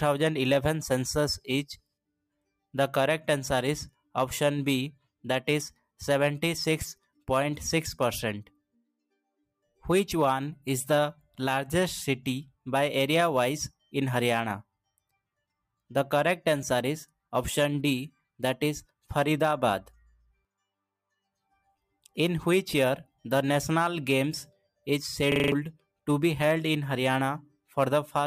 2011 census is the correct answer is option B that is 76.6%. Which one is the largest city by area wise in Haryana? The correct answer is option D that is Faridabad. In which year the National Games is scheduled to be held in Haryana for the first